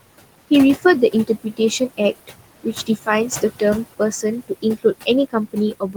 he referred the Interpretation Act which defines the term person to include any company or